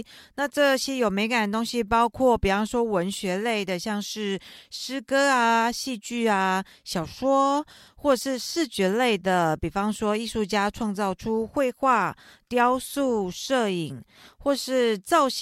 那这些有美感的东西，包括比方说文学类的，像是诗歌啊、戏剧啊、小说。或是视觉类的，比方说艺术家创造出绘画、雕塑、摄影；或是造型